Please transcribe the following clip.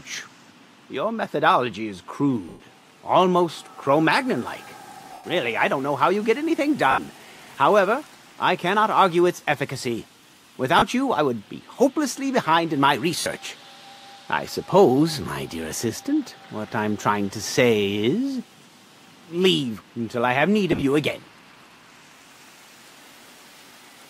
Your methodology is crude, almost Cro-Magnon-like. Really, I don't know how you get anything done. However, I cannot argue its efficacy. Without you, I would be hopelessly behind in my research. I suppose, my dear assistant, what I'm trying to say is, leave until I have need of you again.